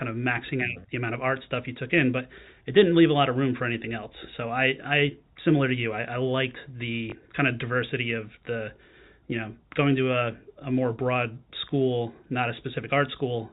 kind of maxing out the amount of art stuff you took in, but it didn't leave a lot of room for anything else. So I, I similar to you, I, I liked the kind of diversity of the, you know, going to a, a more broad school, not a specific art school,